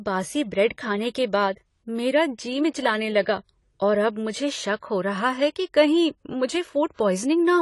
बासी ब्रेड खाने के बाद मेरा जी मिचलाने लगा और अब मुझे शक हो रहा है कि कहीं मुझे फूड पॉइज़निंग न